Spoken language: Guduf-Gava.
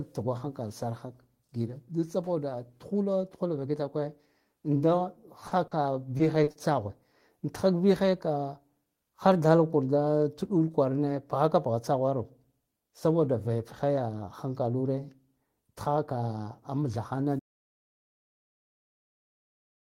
tugwa hankal sar ho giɗa dir saboda tuhula tuhul va kitakwe nda harka vihe ka tsahwa antha vihe ka har dala kur da tuɗul kwarane phaka pha tsa hwaro saboda vaivheye hankalure thaka amtha hanan